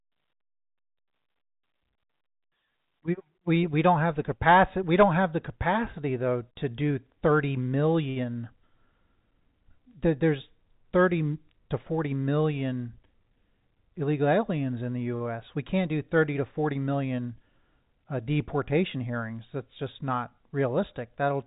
We we we don't have the capacity. We don't have the capacity though to do 30 million. There's 30 to 40 million illegal aliens in the U.S. We can't do 30 to 40 million uh, deportation hearings. That's just not realistic. That'll